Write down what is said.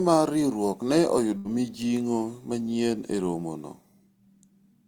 mar riwruok ne oyudo mijingo manyien e romo no